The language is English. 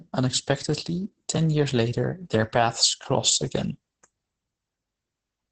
unexpectedly, ten years later, their paths cross again.